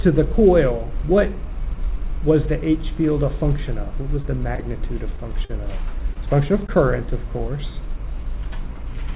to the coil, what was the H field a function of? What was the magnitude a function of? It's a function of current, of course.